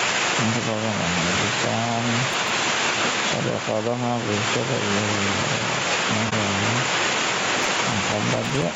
inta badan waxay dhisaan shabakadaha bulshada iyada oo loo marayo waxqabadyo